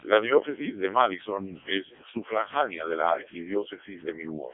La Diócesis de Madison es sufragánea de la Arquidiócesis de Milwaukee.